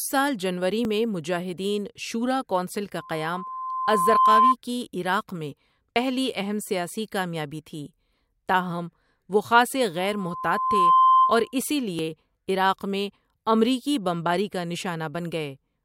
سال جنوری میں مجاہدین شوریٰ کونسل کا قیام الزرقاوی کی عراق میں پہلی اہم سیاسی کامیابی تھی تاہم وہ خاصے غیر محتاط تھے اور اسی لیے عراق میں امریکی بمباری کا نشانہ بن گئے